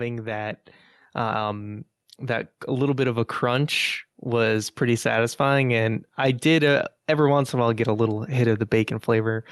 that um, that a little bit of a crunch was pretty satisfying, and I did uh, every once in a while get a little hit of the bacon flavor,